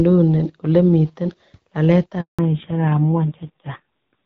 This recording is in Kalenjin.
ngw'onyduni olemiten laletab maisyekab ngw'ony che chang